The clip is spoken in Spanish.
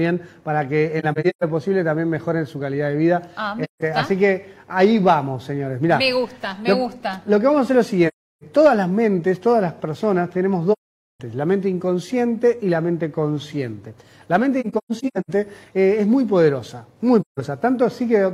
para que en la medida de lo posible también mejoren su calidad de vida. Ah, este, así que Ahí vamos, señores. Mira. me gusta, me gusta. Lo que vamos a hacer es lo siguiente. Todas las mentes, todas las personas tenemos dos mentes, la mente inconsciente y la mente consciente. La mente inconsciente eh, es muy poderosa, muy poderosa. Tanto así que